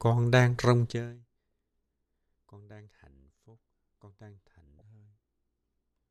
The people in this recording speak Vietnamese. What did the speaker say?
con đang rong chơi con đang hạnh phúc con đang thảnh thơi